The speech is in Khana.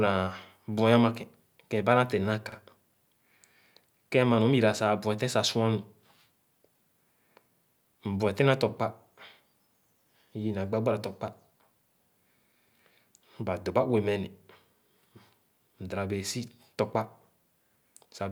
na bueh ãmã kẽ kẽẽ ba na tẽh ne na ka. Kẽ ama nɔr myira sah bue-tẽm sah suanu. Mbue tẽm na tɔkpa, myii na gba gbara tɔkpa, ba doba ue meh ne. Mdana bee si tɔkpa sah